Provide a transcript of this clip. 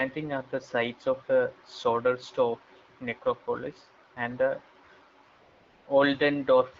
are the sites of the Soderstorf Necropolis and the Oldendorfer